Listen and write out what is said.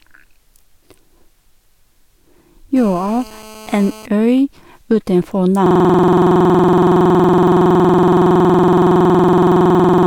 Jøa, en øy utenfor vakreste